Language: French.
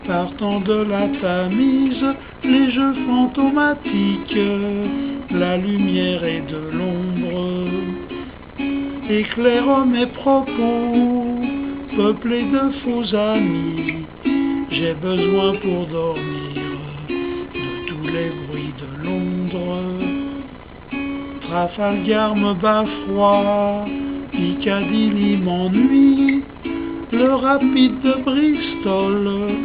Partant de la Tamise, les jeux fantomatiques, la lumière et de l'ombre éclairent mes propos, peuplés de faux amis. J'ai besoin pour dormir de tous les bruits de Londres. Trafalgar me bat froid, Piccadilly m'ennuie le rapide de Bristol